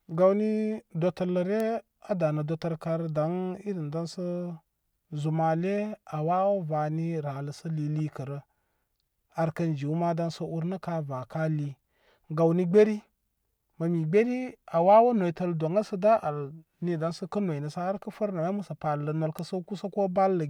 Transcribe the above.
Gawni dotəlləre a danə dotər kar daŋ irin daŋsə zumale a wawə vani rallə sə li likə rə ar kən jiw ma daŋsə urnə ka va ka li gawni gberi mə me gberi awawə noytəl doŋa sə da al ni daŋsə kə roynə arkə fərnə har məsə parə nol kə səw kusa ko balləge